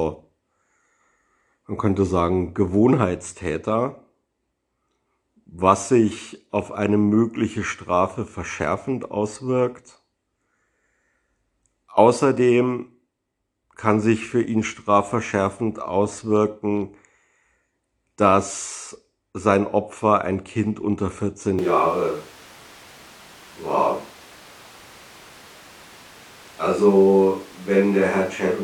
man könnte sagen Gewohnheitstäter, was sich auf eine mögliche Strafe verschärfend auswirkt. Außerdem kann sich für ihn strafverschärfend auswirken, dass sein Opfer ein Kind unter 14 Jahre war. Also, wenn der Herr Chadwell